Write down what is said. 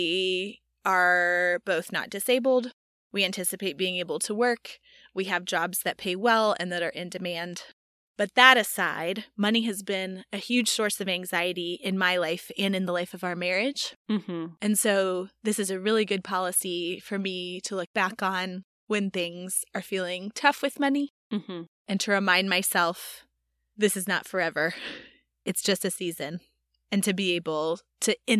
we are both not disabled. We anticipate being able to work. We have jobs that pay well and that are in demand. But that aside, money has been a huge source of anxiety in my life and in the life of our marriage. Mm-hmm. And so, this is a really good policy for me to look back on when things are feeling tough with money mm-hmm. and to remind myself this is not forever it's just a season and to be able to